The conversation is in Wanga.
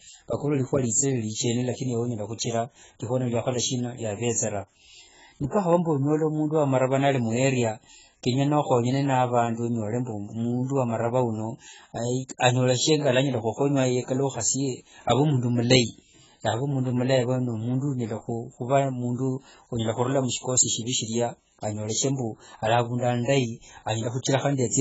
lihua litsile likeni lakini ewe onyala hukila lihua lyabetsela. Nikaba mbu onyola mundu wamalaba nari mueria kenyana ohonyane na abandu onyole mbu mundu wa malaba uno anyoleshe ngalwa anyala huhonywa yekaluhasie abe omundu mulai. Mundu unyala huba mundu unyala hulula mushikosi sibi shilia anyoleshe mbu ali abundu andai, anyala huchira handi atsie